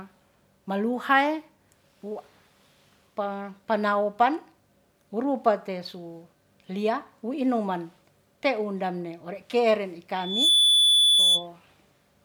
maluhae wu panaopan wu rupa te su liya wu inuman te undamne ore ke'ren i kami to